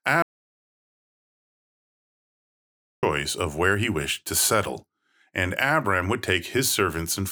Abram choice of where he wished to settle, and Abram would take his servants and